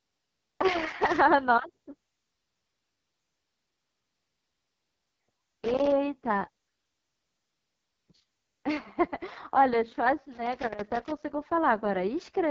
Nossa, eita. Olha, Schwarzenegger, eu até consigo falar agora.